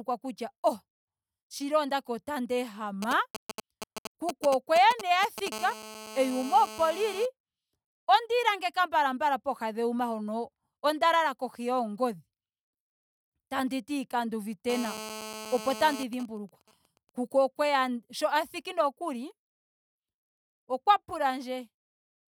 kutya o shili ondati otandi ehama. Kuku okweya nee a thika. eyuma opo lili. ondiilangeka mbalambala pooha neyuma ndyono. onda lala kohi yoongodhi. tanditi kanduuvite nawa. opo tandi dhimbulukwa. Kuku okweya sho a thiki nokuli okwa pulandje